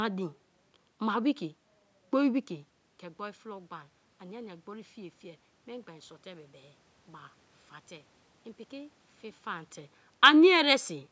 din, ma wikie, ghoi fie fiai, memgba isoor te bebe ba fa te in piki fi faante ani eresi